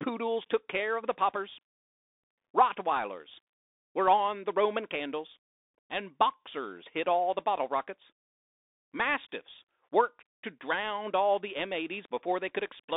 poodles took care of the poppers. Rottweilers were on the Roman candles, and boxers hid all the bottle rockets. Mastiffs worked to drown all the M80s before they could explode